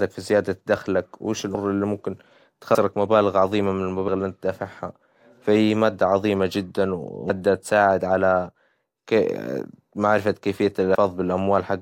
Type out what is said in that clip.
في زيادة دخلك؟ وإيش الأمور اللي ممكن تخسرك مبالغ عظيمة من المبالغ اللي إنت دافعها، فهي مادة عظيمة جدًا، ومادة تساعد على ك- معرفة كيفية الاحتفاظ على الأموال